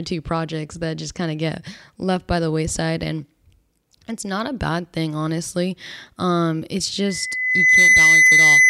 two projects that just kind of get left by the wayside. And it's not a bad thing, honestly. Um, it's just you can't balance it all.